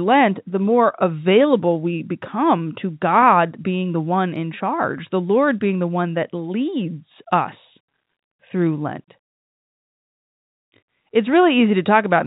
Lent, the more available we become to God being the one in charge, the Lord being the one that leads us through Lent. It's really easy to talk about